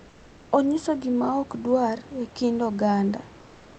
Onyiso gima ok dwar e kind oganda.